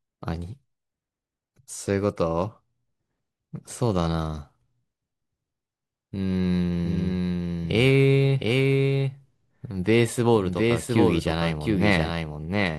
あに、そういうことそうだな。うーん。ええーベースボールとか球技じゃないもんね。